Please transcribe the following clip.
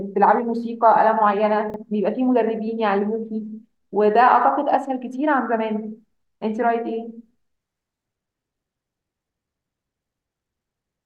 تلعبي موسيقى آلة معينة بيبقى في مدربين يعلموكي وده اعتقد اسهل كتير عن زمان انت رايك ايه؟